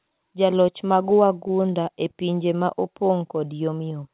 Joloch mag wagunda ,epinje maopong kod yomyom.